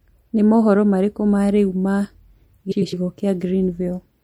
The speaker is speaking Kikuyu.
ni mohoro marĩkũ ma riu ma gicigo kia greenville